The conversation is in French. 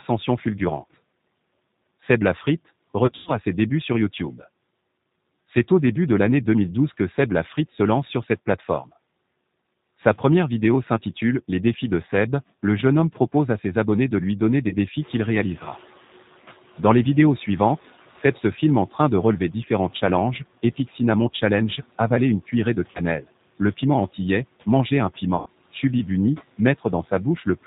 ascension fulgurante. Seb La Frite, retour à ses débuts sur YouTube. C'est au début de l'année 2012 que Seb La Frite se lance sur cette plateforme. Sa première vidéo s'intitule Les défis de Seb, le jeune homme propose à ses abonnés de lui donner des défis qu'il réalisera. Dans les vidéos suivantes, Seb se filme en train de relever différents challenges, Epic Cinnamon Challenge, avaler une cuillerée de cannelle, le piment antillais, manger un piment, Shubibuni, mettre dans sa bouche le plus